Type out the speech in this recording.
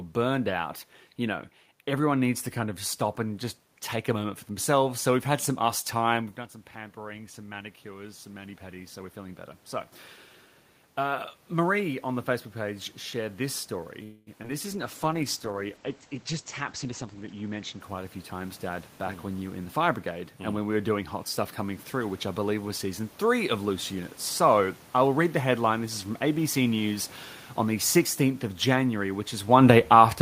burned out. You know, everyone needs to kind of stop and just take a moment for themselves. So we've had some us time. We've done some pampering, some manicures, some mani pedis So we're feeling better. So uh, Marie on the Facebook page shared this story, and this isn't a funny story. It, it just taps into something that you mentioned quite a few times, Dad, back mm. when you were in the fire brigade mm. and when we were doing Hot Stuff Coming Through, which I believe was season three of Loose Units. So I will read the headline. This is from ABC News on the 16th of January, which is one day after